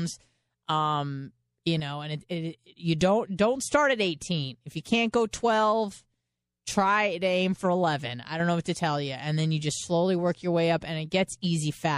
um, you know, and it, it you don't don't start at 18. If you can't go 12, try to aim for 11. I don't know what to tell you. And then you just slowly work your way up and it gets easy fast.